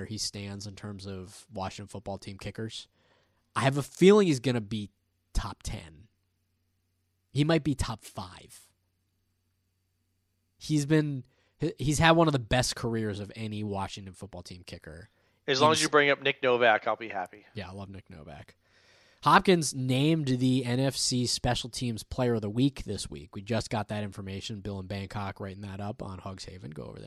he stands in terms of Washington football team kickers. I have a feeling he's gonna be top ten. He might be top five. He's been he's had one of the best careers of any Washington football team kicker. As long as you bring up Nick Novak, I'll be happy. Yeah, I love Nick Novak. Hopkins named the NFC Special Teams Player of the Week this week. We just got that information. Bill in Bangkok writing that up on Hogs Haven. Go over